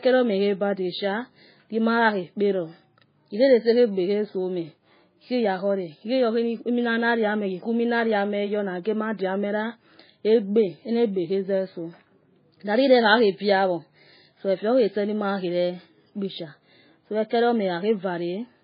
akeliomo ekhebada ishe lime yacho kpolo akheyo enamina. nariamo ikhemi naremeyo. ca gi emadega mayor lol egbe. ena egbe. ekhoze so lalikhakhe voawo. so efe okuo itse nimayaer kpisha so okeliomo olchahe vare